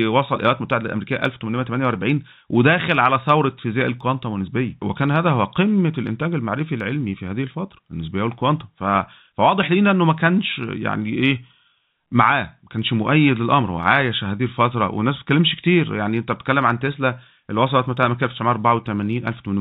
وصل الولايات المتحده الامريكيه 1848 وداخل على ثوره فيزياء الكوانتم والنسبيه وكان هذا هو قمه الانتاج المعرفي العلمي في هذه الفتره النسبيه والكوانتم فواضح لينا انه ما كانش يعني ايه معاه ما كانش مؤيد للامر هو عايش هذه الفتره والناس ما بتتكلمش كتير يعني انت بتتكلم عن تسلا اللي وصلت متى 1984